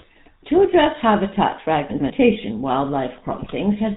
To address habitat fragmentation, wildlife crossings have